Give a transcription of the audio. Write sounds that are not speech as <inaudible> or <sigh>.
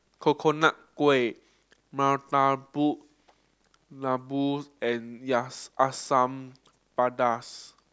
Coconut Kuih Murtabak Lembu and <unintelligible> Asam Pedas